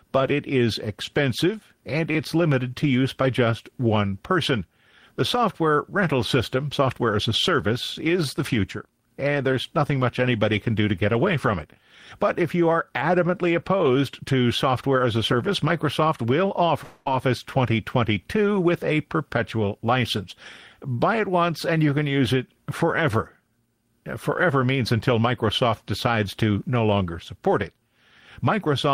but it is expensive and it's limited to use by just one person. The software rental system, software as a service, is the future, and there's nothing much anybody can do to get away from it. But if you are adamantly opposed to software as a service, Microsoft will offer Office 2022 with a perpetual license. Buy it once and you can use it forever. Forever means until Microsoft decides to no longer support it. Microsoft